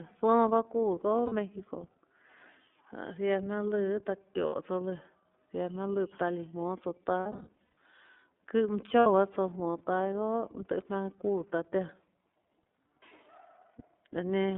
zonã bahâ çuúã iâ goà méxico janê ziaã jmaønâ lùã taã tióhå tsouã lùã ziaã jmaønâ lùã taã líã jmónâ tsouã taâ nonê çùhã mønã choúã baâ tsouã jmonå taâ iâ goà mønâ tøhê jmaønâ çuúã taã tiánã laã nenã